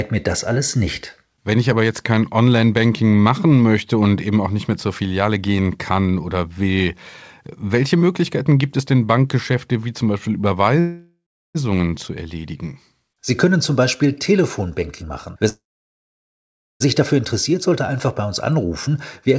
mir das alles nicht. Wenn ich aber jetzt kein Online-Banking machen möchte und eben auch nicht mehr zur Filiale gehen kann oder will, welche Möglichkeiten gibt es denn, Bankgeschäfte wie zum Beispiel Überweisungen zu erledigen? Sie können zum Beispiel Telefonbanking machen. Wer sich dafür interessiert, sollte einfach bei uns anrufen. Wir